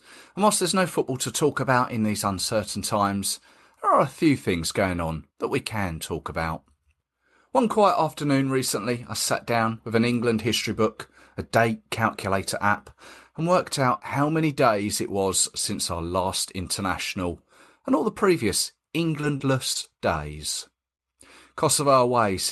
And whilst there's no football to talk about in these uncertain times, there are a few things going on that we can talk about. One quiet afternoon recently, I sat down with an England history book, a date calculator app, and worked out how many days it was since our last international and all the previous Englandless days. Kosovo away